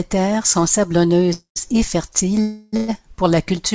terres sont sablonneuses et fertiles pour la cultures